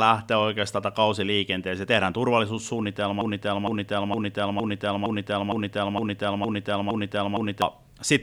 lähtee oikeastaan tämä kausi liikenteeseen. Tehdään turvallisuussuunnitelmat, sitten